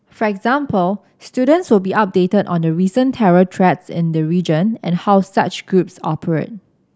for example students will be updated on the recent terror threats in the region and how such groups operate